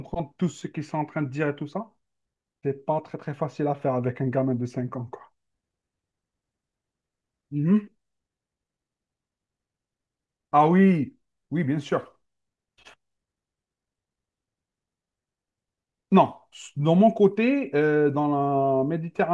comprendre tout ce qu'ils sont en train de dire et tout ça. C'est pas très très facile à faire avec un gamin de cinq ans, quoi. Mhm. Ah oui, oui, bien sûr. Non, de mon côté, euh, dans la Méditerranée,